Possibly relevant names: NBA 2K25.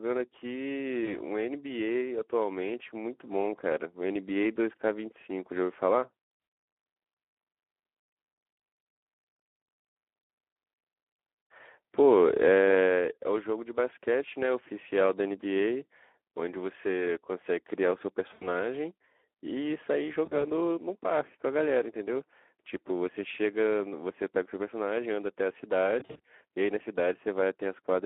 aqui um NBA atualmente, muito bom, cara. O NBA 2K25, já ouviu falar? Pô, é, é o jogo de basquete, né, oficial da NBA, onde você consegue criar o seu personagem e sair jogando no parque com a galera, entendeu? Tipo, você chega, no- você pega o seu personagem, anda até a cidade, e aí na cidade você vai até as quadras